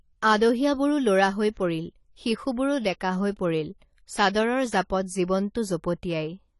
আদহীয়াবোৰো লৰা হৈ পৰিল শিশুবোৰো ডেকা হৈ পৰিল চাদৰৰ জাপত জীৱনটো জপতীয়াই